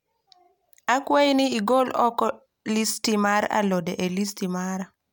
Akwayi ni igol oko listi mar alode e listi mara